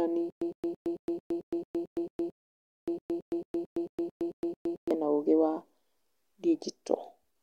na ũgĩ wa, ndinjito.